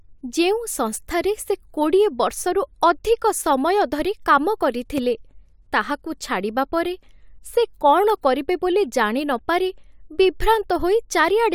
ଯେଉଁ ସଂସ୍ଥାରେ ସେ କୋଡ଼ିଏ ବର୍ଷରୁ ଅଧିକ ସମୟ ଧରି କାମ କରିଥିଲେ, ତାହାକୁ ଛାଡ଼ିବା ପରେ, ସେ କ'ଣ କରିବେ ବୋଲି ଜାଣିନପାରି ବିଭ୍ରାନ୍ତ ହୋଇ ଚାରିଆଡ଼େ